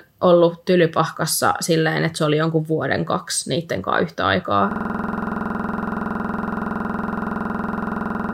ollut tylypahkassa silleen, että se oli jonkun vuoden kaksi niiden kanssa yhtä aikaa,